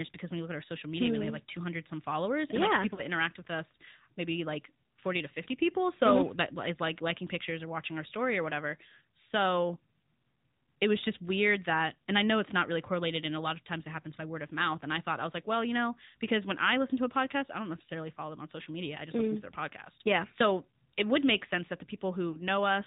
because when you look at our social media, mm. we only have hmm. like 200 some followers, and yeah. like the people that interact with us, maybe like 40 to 50 people. So mm-hmm. that is like liking pictures or watching our story or whatever. So it was just weird that and i know it's not really correlated and a lot of times it happens by word of mouth and i thought i was like well you know because when i listen to a podcast i don't necessarily follow them on social media i just mm. listen to their podcast yeah so it would make sense that the people who know us